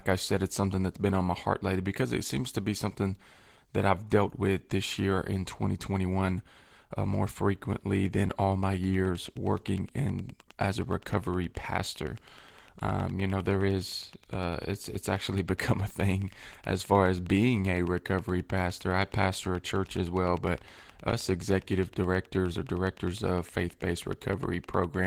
I said, it's something that's been on my heart lately because it seems to be something that I've dealt with this year in 2021. Uh, more frequently than all my years working in as a recovery pastor. Um, you know, there is uh, it's it's actually become a thing as far as being a recovery pastor. I pastor a church as well, but us executive directors or directors of faith-based recovery programs,